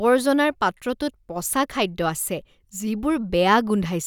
আৱৰ্জনাৰ পাত্ৰটোত পচা খাদ্য আছে যিবোৰ বেয়া গোন্ধাইছে।